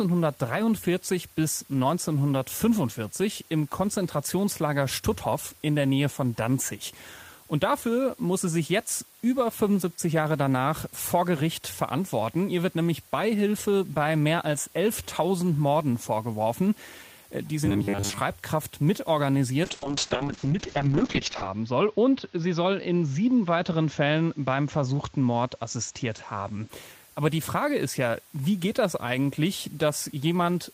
1943 bis 1945 im Konzentrationslager Stutthof in der Nähe von Danzig. Und dafür muss sie sich jetzt über 75 Jahre danach vor Gericht verantworten. Ihr wird nämlich Beihilfe bei mehr als 11.000 Morden vorgeworfen, äh, die sie nämlich als Schreibkraft mitorganisiert und damit mit ermöglicht haben soll. Und sie soll in sieben weiteren Fällen beim versuchten Mord assistiert haben. Aber die Frage ist ja, wie geht das eigentlich, dass jemand